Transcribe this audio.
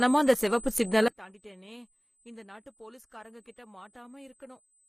தனமா அந்த செவப்பு சிக்னலத் தாண்டிட்டேனே! இந்த நாட்டு போலிஸ்காரங்க கிட்ட மாட்டாம இருக்கணும்!